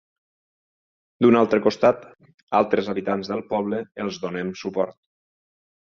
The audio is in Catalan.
D'un altre costat, altres habitants del poble els donem suport.